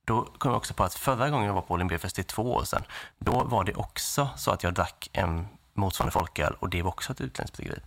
då kom jag också på att förra gången jag var på Olympiafest, det är två år sedan, då var det också så att jag drack en motsvarande folköl och det var också ett utländskt bryggeri.